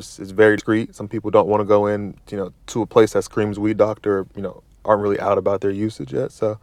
It's, it's very discreet. Some people don't want to go in, you know, to a place that screams weed doctor, you know, aren't really out about their usage yet. So